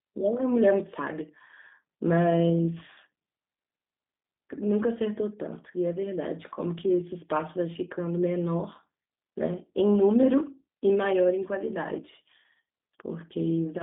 Não é uma mulher muito sábia, mas nunca acertou tanto. E é verdade, como que esse espaço vai ficando menor, né? Em número e maior em qualidade. Porque os